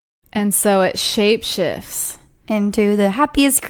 And so it shapeshifts into the happiest